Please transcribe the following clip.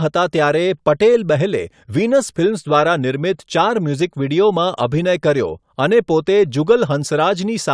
હતા ત્યારે, પટેલ બહલે વિનસ ફિલ્મ્સ દ્વારા નિર્મિત ચાર મ્યુઝિક વિડિયોમાં અભિનય કર્યો અને પોતે જુગલ હંસરાજની